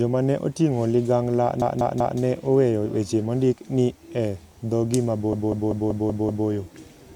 Joma ne oting'o ligangla ne oweyo weche mondik ni " e dhogi maboyo".